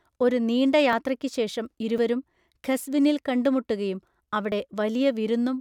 ഒരു നീണ്ട യാത്രയ്ക്ക് ശേഷം ഇരുവരും ഖസ്‌വിനിൽ കണ്ടുമുട്ടുകയും അവിടെ വലിയ വിരുന്നും